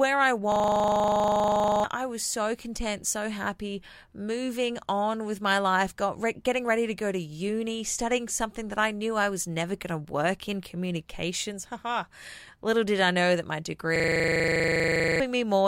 where I was I was so content, so happy, moving on with my life, got re- getting ready to go to uni, studying something that I knew I was never going to work in communications. Haha. Little did I know that my degree helping me more